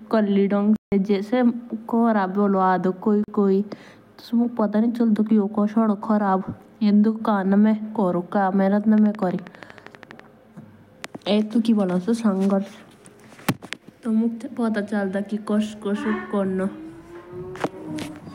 कि संघर्ष बोलो।